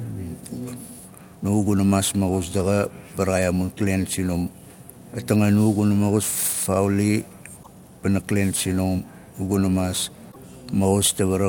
nuwa guna maas maxus daxa varaxain a mun klen sinum. Di tangin nu gu maxus faauli pana klen sinum nu guna maas maxus tawarak